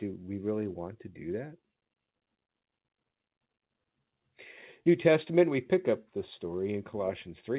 do we really want to do that? New Testament, we pick up the story in Colossians 3.